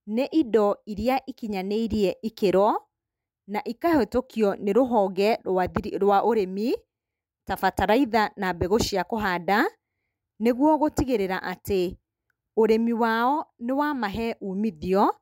nĩ indo irĩa ikinyanĩirie ikĩro na ikahĩtũkio nĩ rũhonge rwa ũrĩmi, ta bataraitha na mbegũ cia kũhanda, nĩguo gũtigĩrĩra atĩ, ũrĩmi wao nĩwamahe umithio